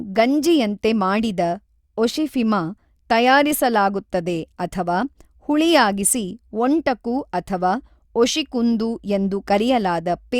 ಗಂಜಿಯಂತೆ ಮಾಡಿದ ಒಶಿಫಿಮ ತಯಾರಿಸಲಾಗುತ್ತದೆ ಅಥವಾ ಹುಳಿಯಾಗಿಸಿ ಒಂಟಕು ಅಥವಾ ಒಷಿಕುಂದು ಎಂದು ಕರೆಯಲಾದ